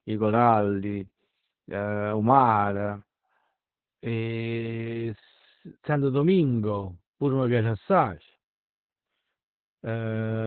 i coralli, 'o mar. E Santo Domingo pur m' piace assaje.